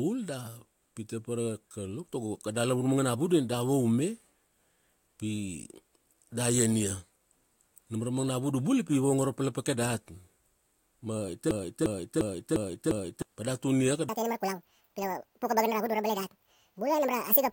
da pite pa ra Kalau tago kada lavur mangana vudu nina da vaume, pi, da ienia. Nam ra managana vudu bula pi vongor ra palapakai dat. Ma i tele ba data tun iaka da iania mara kulau. Pi na puk vabaka na ra vudu ura balai dat. Bula nam ra, a singapu